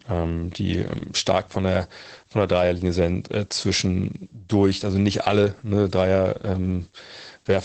ähm, die ähm, stark von der, von der Dreierlinie sind, äh, zwischendurch, also nicht alle ne, Dreier ähm, werfen